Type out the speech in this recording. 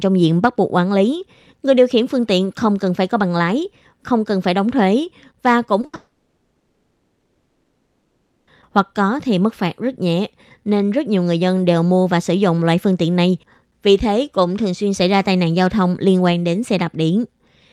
trong diện bắt buộc quản lý. Người điều khiển phương tiện không cần phải có bằng lái, không cần phải đóng thuế và cũng không Hoặc có thì mức phạt rất nhẹ, nên rất nhiều người dân đều mua và sử dụng loại phương tiện này. Vì thế cũng thường xuyên xảy ra tai nạn giao thông liên quan đến xe đạp điện.